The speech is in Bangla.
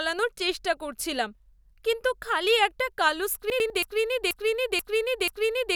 চালানোর চেষ্টা করছিলাম, কিন্তু খালি একটা কালো স্ক্রিনই